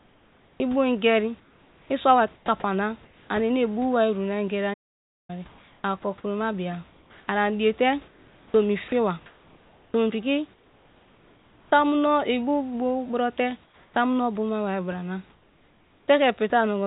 ibu ingeri, isua wa kapa na ani éné bu̠u wai itu na ingeri ane wariye a oko kuroma bia, arani die te̠ tomi fiwa tomi piki ibu bu barrote tamuno boma wari brana teke ipri te a nogo